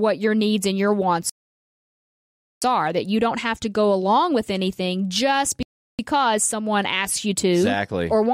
what your needs and your wants are, that you don't have to go along with with anything just because someone asks you to exactly. or